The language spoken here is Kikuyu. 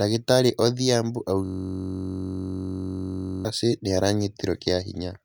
Dagĩtarĩ Odhiambo augĩte Stacy Nĩaranyitĩtwo kĩahinya